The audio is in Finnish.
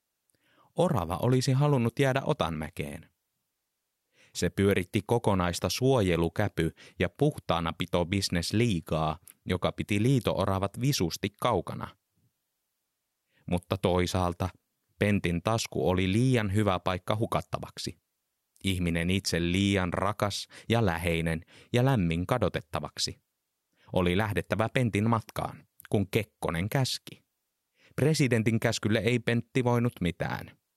orava olisi halunnut jäädä Otanmäkeen. Se pyöritti kokonaista suojelukäpy- ja puhtaana pito liikaa, joka piti liitooravat visusti kaukana. Mutta toisaalta Pentin tasku oli liian hyvä paikka hukattavaksi. Ihminen itse liian rakas ja läheinen ja lämmin kadotettavaksi. Oli lähdettävä Pentin matkaan, kun Kekkonen käski. Presidentin käskylle ei Pentti voinut mitään –